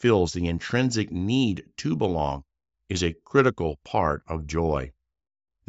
fills the intrinsic need to belong is a critical part of joy.